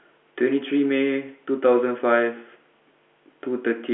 twenty three May two thousand five two thirteen